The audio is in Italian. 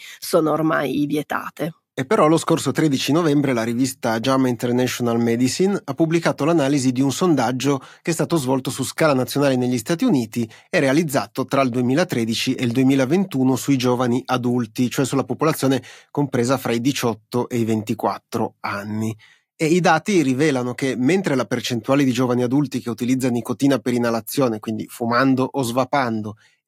sono ormai vietate. E però lo scorso 13 novembre la rivista JAMA International Medicine ha pubblicato l'analisi di un sondaggio che è stato svolto su scala nazionale negli Stati Uniti e realizzato tra il 2013 e il 2021 sui giovani adulti, cioè sulla popolazione compresa fra i 18 e i 24 anni. E i dati rivelano che mentre la percentuale di giovani adulti che utilizza nicotina per inalazione, quindi fumando o svapando,